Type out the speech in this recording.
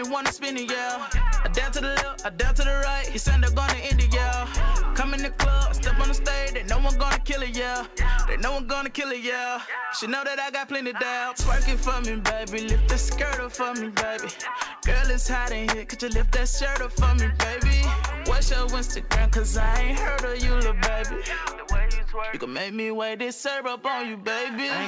wanna spin it, yeah. I down to the left, I down to the right. You send her gonna end it, yeah. Come in the club, I step on the stage. They know I'm gonna kill it, yeah. They know I'm gonna kill it, yeah. She know that I got plenty doubt. Twerk it for me, baby. Lift the skirt up for me, baby. Girl, it's hot in here. Could you lift that shirt up for me, baby? What's your Instagram? Cause I ain't heard of you, little baby. You can make me wait this up on you, baby. I ain't